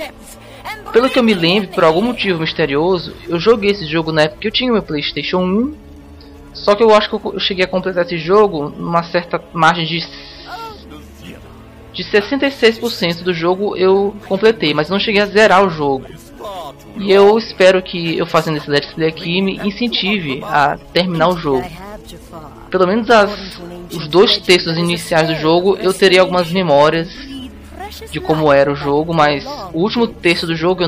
Pelo que eu me lembro, por algum motivo misterioso, eu joguei esse jogo na época que eu tinha meu Playstation 1 só que eu acho que eu cheguei a completar esse jogo numa certa margem de de 66% do jogo eu completei, mas não cheguei a zerar o jogo. E eu espero que eu fazendo esse let's play aqui me incentive a terminar o jogo. Pelo menos as, os dois textos iniciais do jogo eu terei algumas memórias de como era o jogo, mas o último texto do jogo eu